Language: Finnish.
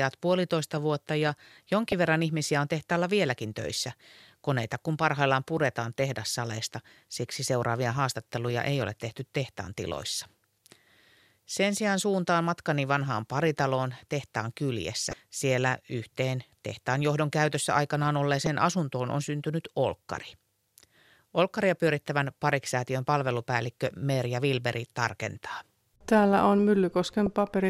puolitoista vuotta ja jonkin verran ihmisiä on tehtaalla vieläkin töissä. Koneita kun parhaillaan puretaan tehdassaleista, siksi seuraavia haastatteluja ei ole tehty tehtaan tiloissa. Sen sijaan suuntaan matkani vanhaan paritaloon tehtaan kyljessä. Siellä yhteen tehtaan johdon käytössä aikanaan olleeseen asuntoon on syntynyt olkkari. Olkkaria pyörittävän pariksäätiön palvelupäällikkö Merja Vilberi tarkentaa. Täällä on Myllykosken